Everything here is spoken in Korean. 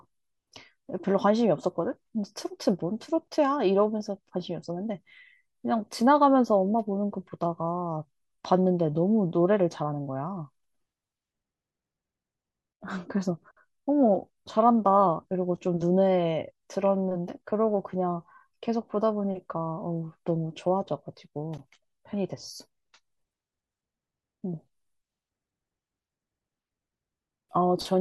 별로 관심이 없었거든? 음, 트로트, 뭔 트로트야? 이러면서 관심이 없었는데, 그냥 지나가면서 엄마 보는 거 보다가 봤는데 너무 노래를 잘하는 거야. 그래서 어머 잘한다 이러고 좀 눈에 들었는데 그러고 그냥 계속 보다 보니까 어우, 너무 좋아져가지고 팬이 됐어. 응. 어 전혀